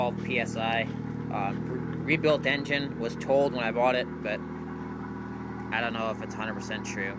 12 PSI, uh, um, re rebuilt engine, was told when I bought it, but I don't know if it's 100% true.